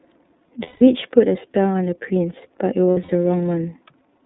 the witch put a spell on the prince but it was the wrong one